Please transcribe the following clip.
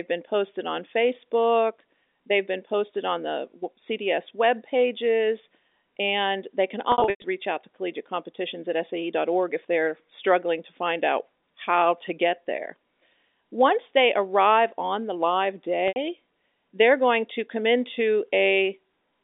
been posted on Facebook. They've been posted on the CDS web pages. And they can always reach out to collegiate competitions at SAE.org if they're struggling to find out how to get there. Once they arrive on the live day, they're going to come into a